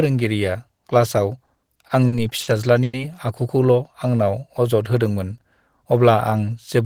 फोरोंगिरिआ क्लासाव आंनि फिसाज्लानि आखुखौल' आंनाव अजद होदोंमोन, अब्ला आं